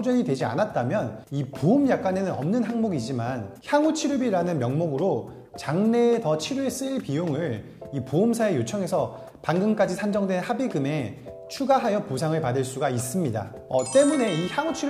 호전이 되지 않았다면 이 보험 약관에는 없는 항목이지만 향후 치료비라는 명목으로 장래에 더 치료에 쓰일 비용을 이 보험사에 요청해서 방금까지 산정된 합의금에 추가하여 보상을 받을 수가 있습니다 어, 때문에 이 향후